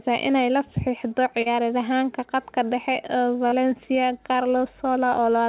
inay la saxiixato ciyaaryahanka khadka dhexe ee Valencia, Carlos Soler oo